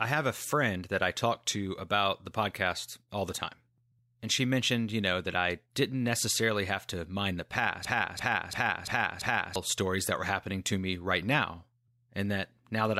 I have a friend that I talk to about the podcast all the time. And she mentioned, you know, that I didn't necessarily have to mind the past, stories that were happening to me right now. And that now that